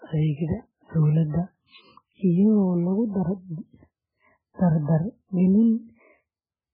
adeegyada dowladda iyadoo lagu dardar